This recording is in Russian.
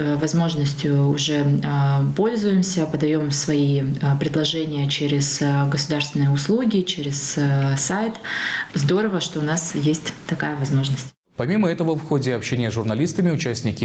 возможностью уже пользуемся, подаем свои предложения через государственные услуги, через сайт. Здорово, что у нас есть такая возможность. Помимо этого, в ходе общения с журналистами участники